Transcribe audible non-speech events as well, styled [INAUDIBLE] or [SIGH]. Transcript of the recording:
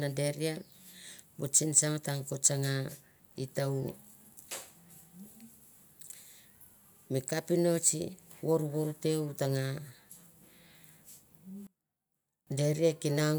na deria mi tsingtsang tang ko tsanga i ta- u. [NOISE] Mi kapinots vorvor te u tanga e deri e kinaung